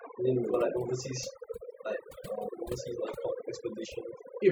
then got like overseas like um overseas what is it called expeditions